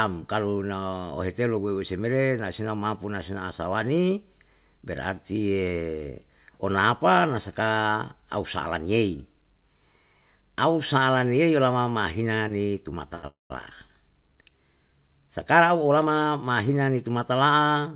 tam kalu no ohete loulowe seme re na sina mampu na sina asawa ni berarti onapa asaka au salaniyei, au salaniyei yolama mahina ni tumata la'a, sakarang au oalama mahinani tumata la'a